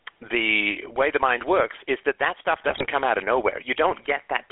the way the mind works is that that stuff doesn't come out of nowhere. You don't get that